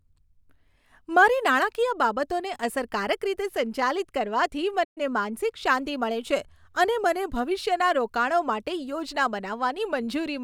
મારી નાણાકીય બાબતોને અસરકારક રીતે સંચાલિત કરવાથી મને માનસિક શાંતિ મળે છે અને મને ભવિષ્યના રોકાણો માટે યોજના બનાવવાની મંજૂરી